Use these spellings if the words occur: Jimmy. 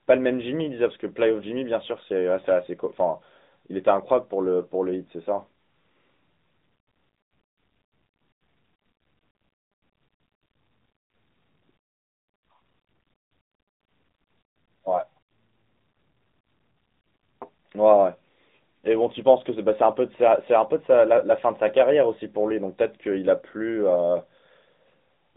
pas le même Jimmy, il disait, parce que Playoff Jimmy, bien sûr, c'est, ouais, c'est assez, co- enfin, il était incroyable pour le, pour le hit, c'est ça? Ouais. Ouais, ouais. Et bon, tu penses que c'est, bah, c'est un peu de sa, c'est un peu de sa, la, la fin de sa carrière aussi pour lui, donc peut-être qu'il a plus, euh,